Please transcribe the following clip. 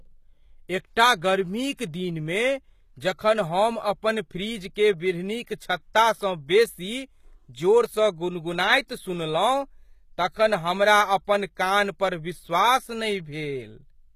एकटा गर्मीक दिनमे जखन हम अपन फ्रिजकेँ बिढ़नीक छत्तासँ बेसी जोरसँ गुनगुनाइत सुनलहुँ तखन हमरा अपन कान पर विश्वास नहि भेल।